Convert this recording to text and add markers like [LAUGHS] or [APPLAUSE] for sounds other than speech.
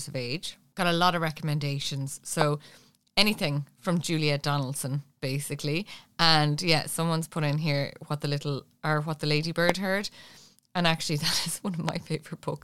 of age, got a lot of recommendations. So, anything from Julia Donaldson, basically. And yeah, someone's put in here what the little or what the ladybird heard. And actually, [LAUGHS] that is one of my favorite books.